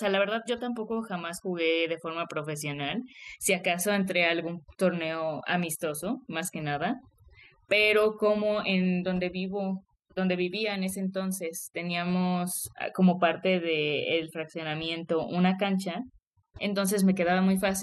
sea, la verdad yo tampoco jamás jugué de forma profesional. Si acaso entré a algún torneo amistoso, más que nada. Pero como en donde vivo, donde vivía en ese entonces, teníamos ah, como parte del fraccionamiento una cancha. Entonces me quedaba muy fácil